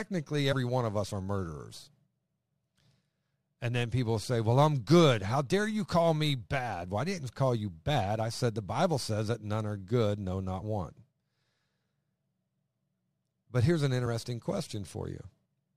technically, every one of us are murderers. And then people say, Well, I'm good. How dare you call me bad? Well, I didn't call you bad. I said the Bible says that none are good, no, not one. But here's an interesting question for you.